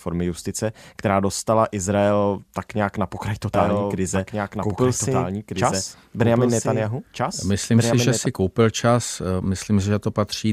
reformy justice, která dostala Izrael tak nějak na pokraj totální krize. Koupil si čas Benjamin Netanyahu? Myslím si, že si koupil čas. Myslím, že to patří